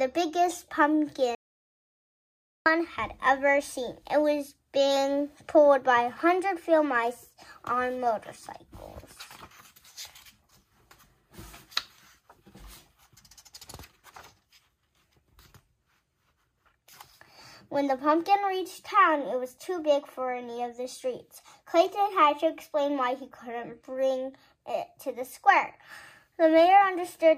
the biggest pumpkin anyone had ever seen. It was being pulled by a hundred field mice on motorcycles. When the pumpkin reached town, it was too big for any of the streets. Clayton had to explain why he couldn't bring it to the square. The mayor understood